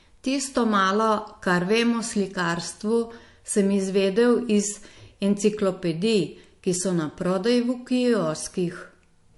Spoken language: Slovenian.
Tisto malo, kar vem o slikarstvu, sem izvedel iz enciklopedij, ki so naprodaj v kioskih.